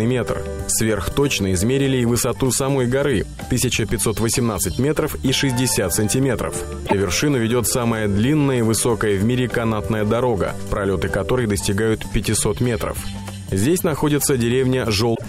метр. Сверхточно измерили и высоту самой горы – 1518 метров и 60 сантиметров. вершину ведет самая длинная и высокая в мире канатная дорога, пролеты которой достигают 500 метров. Здесь находится деревня Желтого